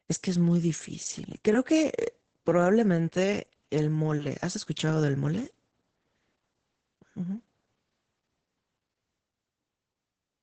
Es que es muy difícil. Creo que eh, probablemente el mole. ¿Has escuchado del mole? Ujú.